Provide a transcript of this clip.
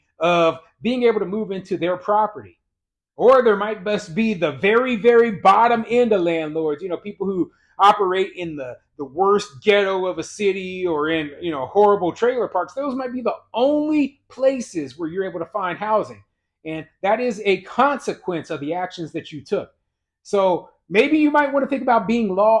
of being able to move into their property. Or there might best be the very, very bottom end of landlords, you know, people who operate in the, the worst ghetto of a city or in, you know, horrible trailer parks. Those might be the only places where you're able to find housing. And that is a consequence of the actions that you took. So maybe you might want to think about being law